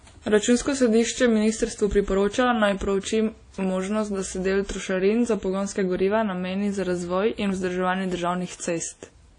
Računsko sodišče ministrstvu priporoča, naj prouči možnost, da se del trošarin za pogonska goriva nameni za razvoj in vzdrževanje državnih cest.